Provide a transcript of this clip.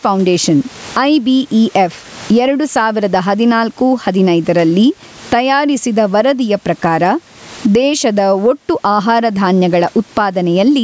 foundation (IBEF) ಎರಡು ಸಾವಿರದ ಹದಿನಾಲ್ಕು-ಹದಿನೈದರಲ್ಲಿ ತಯಾರಿಸಿದ ವರದಿಯ ಪ್ರಕಾರ, ದೇಶದ ಒಟ್ಟು ಆಹಾರ ಧಾನ್ಯಗಳ ಉತ್ಪಾದನೆಯಲ್ಲಿ